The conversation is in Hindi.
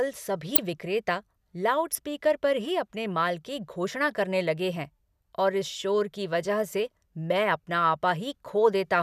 सभी विक्रेता लाउडस्पीकर पर ही अपने माल की घोषणा करने लगे हैं और इस शोर की वजह से मैं अपना आपा ही खो देता